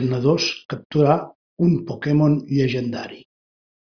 entrenadors capturar un Pokémon llegendari.